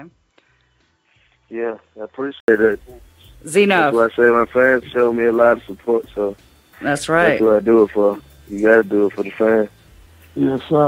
Yeah, I appreciate it. Zeno. That's why I say my fans show me a lot of support. So that's right. That's what I do it for. You got to do it for the fans. Yes, sir,